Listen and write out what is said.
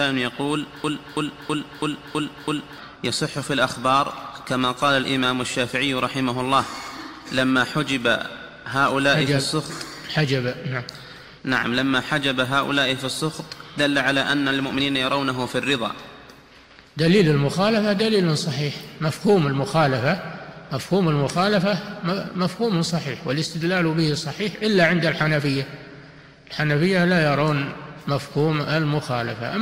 يقول يصح في الأخبار كما قال الإمام الشافعي رحمه الله لما حجب هؤلاء حجب في السخط حجب نعم نعم لما حجب هؤلاء في السخط دل على أن المؤمنين يرونه في الرضا دليل المخالفة دليل صحيح مفهوم المخالفة مفهوم المخالفة مفهوم صحيح والاستدلال به صحيح إلا عند الحنفية الحنفية لا يرون مفهوم المخالفة